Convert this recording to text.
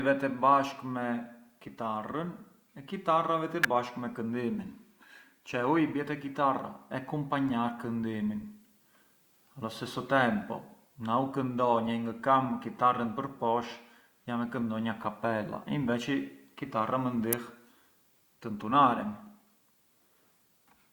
bujën të bardhin, i bardhi ë pullici, ë dritë, ë dritë e pasosme.